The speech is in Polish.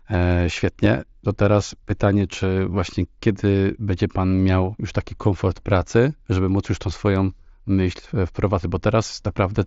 e, świetnie. To teraz pytanie, czy właśnie kiedy będzie Pan miał już taki komfort pracy, żeby móc już tą swoją myśl e, wprowadzić, bo teraz naprawdę